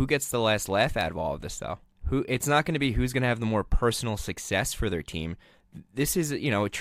who gets the last laugh out of all of this, though. Who it's not going to be who's going to have the more personal success for their team. This is you know a